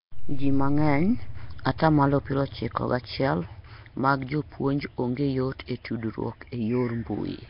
ji mang'eny (atamalo piero ochiko gachiel)mag jpuonj onge yot e tudruok e yor mbuyi